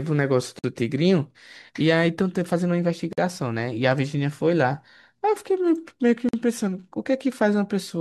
um negócio do Tigrinho, e aí estão fazendo uma investigação, né? E a Virginia foi lá. Aí eu fiquei meio, meio que me pensando, o que é que faz uma pessoa